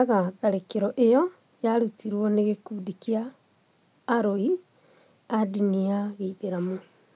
tharĩkĩro ĩyo yarutirũo nĩ gĩkundi kĩa aroi a ndini ya gĩithĩramu.